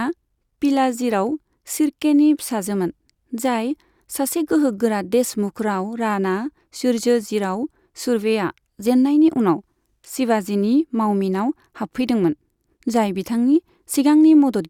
पिलाजीराव शिर्केनि फिसाजोमोन, जाय सासे गोहोगोरा देशमुख राव राणा सूर्यजीराव सुर्वेआ जेननायनि उनाव शिवाजीनि मावमिनाव हाबफैदोंमोन, जाय बिथांनि सिगांनि